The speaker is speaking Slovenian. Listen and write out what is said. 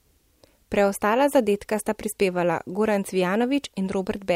Preostala zadetka sta prispevala Goran Cvijanović in Robert